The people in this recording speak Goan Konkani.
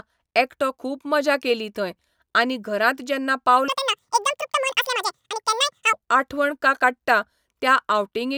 एकटो खूब मजा केली थंय आनी घरांत जेन्ना पावलो तेन्ना एकदम तृप्त मन आसलें म्हाजें आनी केन्नाय हांव आठवण का काडटा त्या आवटिंगेची